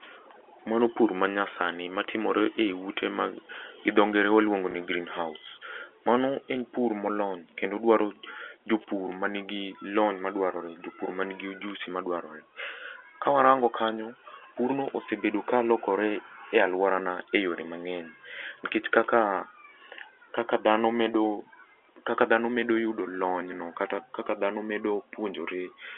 Mano pur manyasani matimoree ute ma gi dho ngere waluongo ni greenhouse, mano en pur molony kendo dwao jopur manigi lony madwarore, jopur manigi ujusi ema dwarore. Ka warango kanyo purno ossebedo ka lokore e aluora na e yore mangeny nikech kaka ,kaka dhano medo, kaka dhano medo yudo lony no kata kaka dhano medo puonjore